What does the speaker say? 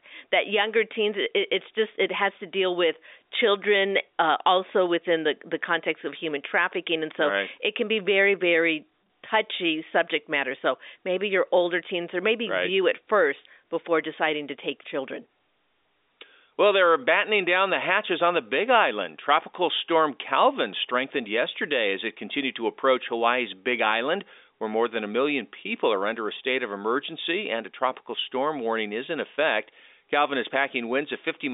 that younger teens, it, it's just, it has to deal with children uh, also within the, the context of human trafficking. And so right. it can be very, very touchy subject matter. So maybe your older teens or maybe right. view it first before deciding to take children. Well, they're battening down the hatches on the Big Island. Tropical Storm Calvin strengthened yesterday as it continued to approach Hawaii's Big Island, where more than a million people are under a state of emergency and a tropical storm warning is in effect. Calvin is packing winds of 50